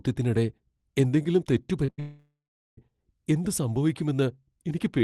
ദൗത്യത്തിനിടെ എന്തെങ്കിലും തെറ്റ് പറ്റുകയാണെങ്കിൽ എന്ത് സംഭവിക്കുമെന്ന് എനിക്ക്